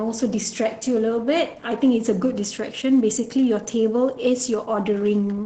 also distract you a little bit I think is a good distraction basically your table is your ordering